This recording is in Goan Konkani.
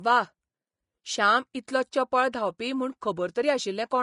वाह! श्याम इतलो चपळ धांवपी म्हूण खबर तरी आशिल्लें